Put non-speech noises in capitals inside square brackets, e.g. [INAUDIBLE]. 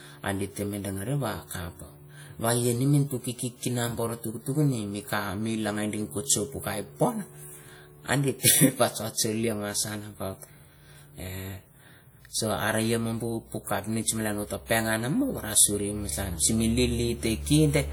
ah gite beh dangereh wah kaph, wai yainah, tutuh kik, kik, toro tuguh, tuguh nih mi cah, mi lagai deng oh chok, chai phong. Ah giteh, [NOISE] ha. ha. ha patch, patch sanah. [HESITATION] So arahi neh buh puk capnist malan pangan warawureh simi lili teh kindideh